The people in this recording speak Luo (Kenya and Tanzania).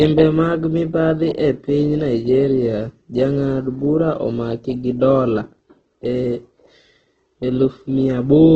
Timbe mag mibadhi e Piny Nigeria: Jang'ad bura omaki gi dola 800,000